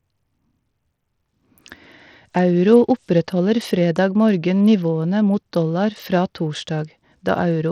Euro opprettholder fredag morgen nivåene mot dollar fra torsdag, da